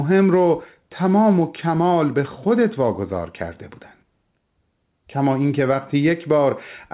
مهم رو تمام و کمال به خودت واگذار کرده بودن کما اینکه وقتی یک بار